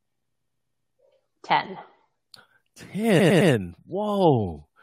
10. 10. Whoa.